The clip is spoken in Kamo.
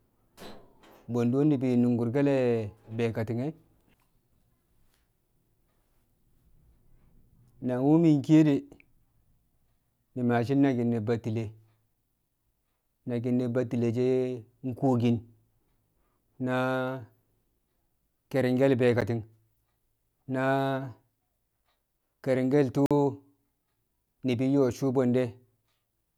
Bwe̱ndi̱ ni̱bi̱ nṵngkṵrke̱l be̱e̱ kati̱nge̱. Na mi̱ kiye de, mi̱ maashi̱ naki̱n ne̱ Batile, naki̱n ne̱ Batile she̱ kuwokin na ke̱ringke̱l be̱e̱ katin na keringke̱l tṵṵ ni̱bi̱ nyo̱o̱ suu bwe̱nde,